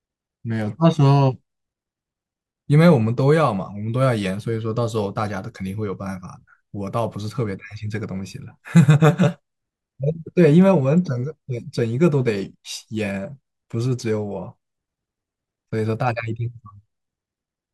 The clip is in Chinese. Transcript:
没有。到时候，因为我们都要嘛，我们都要延，所以说到时候大家都肯定会有办法的。我倒不是特别担心这个东西了。对，因为我们整个整整一个都得延，不是只有我，所以说大家一定